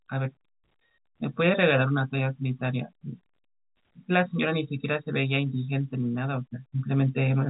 a ver, ¿me puede regalar una toalla sanitaria? La señora ni siquiera se veía indigente ni nada, o sea, simplemente era